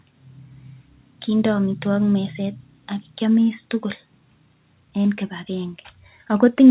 kindo amitwokik meset ak kiomis tukul en kibakeng'e ago tinye